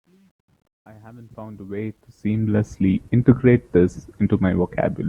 I haven't found a way to seamlessly integrate this into my vocabulary.